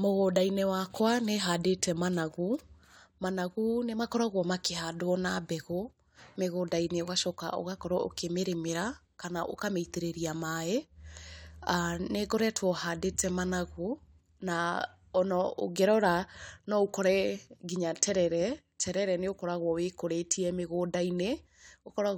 Mũgũnda-inĩ wakwa nĩ handĩte managu. Managu nĩ makoragwo makĩhandwo na mbegũ, mĩgũnda-inĩ, ũgacoka ũgakorwo ũkĩmĩrĩmĩra, kana ũkamĩitĩrĩria maaĩ. Nĩ ngoretwo handĩte managu, na ona ũngĩrora no ũkore nginya terere. Terere nĩ ũkoragwo wĩkũrĩtie mĩgũnda-inĩ. Ũkoragwo